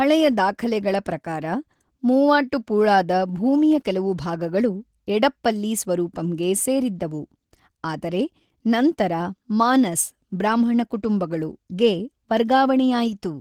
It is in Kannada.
ಹಳೆಯ ದಾಖಲೆಗಳ ಪ್ರಕಾರ, ಮೂವಾಟ್ಟುಪುಳಾದ ಭೂಮಿಯ ಕೆಲವು ಭಾಗಗಳು ಎಡಪ್ಪಲ್ಲಿ ಸ್ವರೂಪಂಗೆ ಸೇರಿದ್ದವು, ಆದರೆ ನಂತರ ಮಾನಸ್ (ಬ್ರಾಹ್ಮಣ ಕುಟುಂಬಗಳು) ಗೆ ವರ್ಗಾವಣೆಯಾಯಿತು.